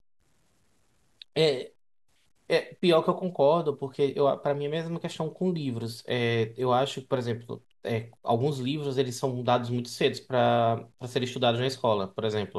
É, é pior que eu concordo, porque eu, para mim é a mesma questão com livros. É, eu acho que, por exemplo, é, alguns livros eles são dados muito cedo para para serem estudados na escola, por exemplo.